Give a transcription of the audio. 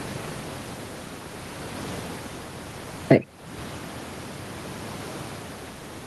네.